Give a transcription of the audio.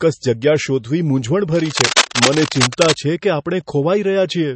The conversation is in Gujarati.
જગ્યા શોધવી મૂંઝવણભરી છે. મને ચિંતા છે કે આપણે ખોવાઈ રહ્યા છીએ.